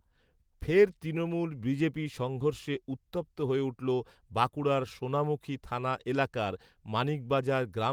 ফের তৃণমূল বিজেপি সংঘর্ষে উত্তপ্ত হয়ে উঠল বাঁকুড়ার সোনামুখী থানা এলাকার মানিকবাজার গ্রাম